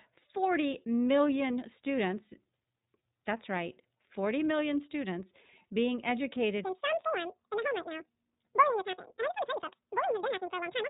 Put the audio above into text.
40 million students, that's right, 40 million students being educated in some form in the home right now, bullying is happening. And I just want to tell you folks bullying has been happening for a long time. I'll